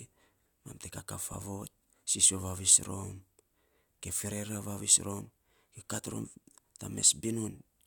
mam te kakaa faavot, sisio vavis rom ge ferera vavis rom, ge kat rom tan mes binun